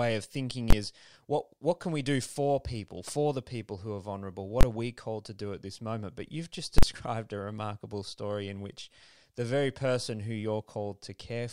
way of thinking is what what can we do for people, for the people who are vulnerable? What are we called to do at this moment? But you've just described a remarkable story in which the very person who you're called to care